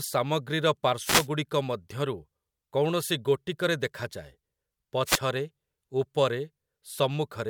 ସାମଗ୍ରୀର ପାର୍ଶ୍ୱଗୁଡ଼ିକ ମଧ୍ୟରୁ କୌଣସି ଗୋଟିକରେ ଦେଖାଯାଏ - ପଛରେ, ଉପରେ, ସମ୍ମୁଖରେ